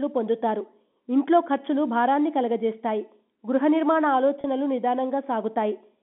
పొందుతారు ఇంట్లో ఖర్చులు భారాన్ని కలగజేస్తాయి గృహ నిర్మాణ ఆలోచనలు నిదానంగా సాగుతాయి